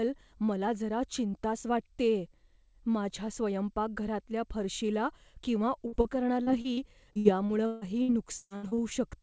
मला जरा चिंताच वाटतेय माझ्या स्वयंपाकघरातल्या फरशीला किंवा उपकरणालाही यामुळं काही नुकसान होऊ शकतं